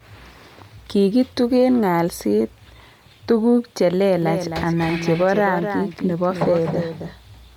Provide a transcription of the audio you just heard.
Ki kituge Gallseng' tuguuk che leelach anan che po rangik ne bo fedha.